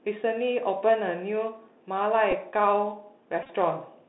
recently opened A New Ma Lai Gao Restaurant